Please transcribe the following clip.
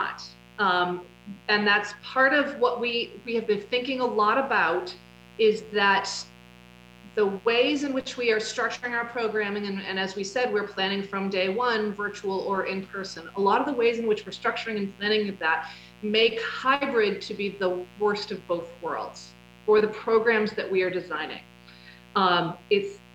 not, um, and that's part of what we we have been thinking a lot about is that the ways in which we are structuring our programming, and, and, as we said, we're planning from day one, virtual or in person. A lot of the ways in which we're structuring and planning that make hybrid to be the worst of both worlds for the programs that we are designing. Um, it's